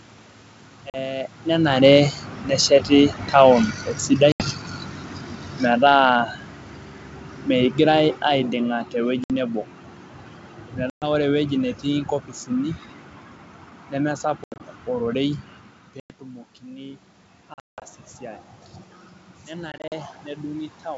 nenare nesheti nkajijik sidan metaa megirai aidinga tewueji nebo metaa ore ewueji natii nkopisini nemesapuk orororei petumokini ataas esiai nenare nedungi taun